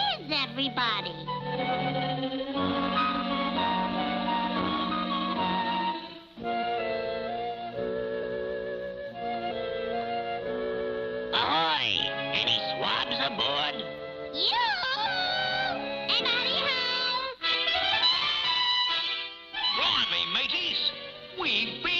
body. Ahoy! Any swabs aboard? You! Anybody home? Blimey, mateys! We've been